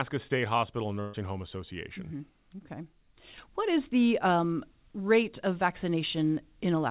State Hospital Nursing Home Association. Mm-hmm. Okay. What is the um, rate of vaccination in